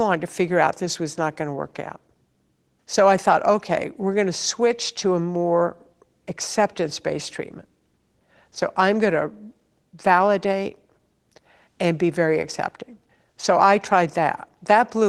long to figure out this was not going to work out. So I thought, okay, we're going to switch to a more acceptance based treatment. So I'm going to validate and be very accepting. So I tried that. That blew